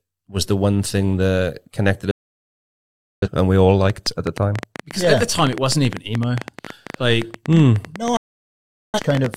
was the one thing that connected and we all liked at the time. Because yeah. at the time, it wasn't even emo. Like, mm. no, kind of